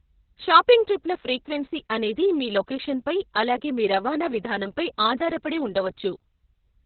Shopping ట్రిప్ల frequency అనేది మీ లొకేషన్పై, అలాగే మీ రవాణా విధానంపై ఆధారపడి ఉండవచ్చు.